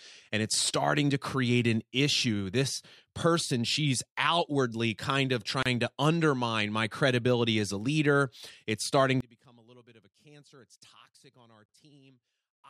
and it's starting to create an issue. This person, she's outwardly kind of trying to undermine my credibility as a leader. It's starting to become a little bit of a cancer. It's toxic on our team.